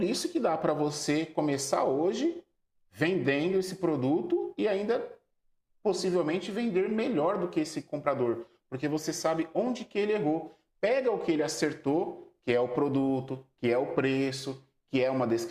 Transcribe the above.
isso que dá para você começar hoje vendendo esse produto e ainda possivelmente vender melhor do que esse comprador, porque você sabe onde que ele errou. Pega o que ele acertou, que é o produto, que é o preço, que é uma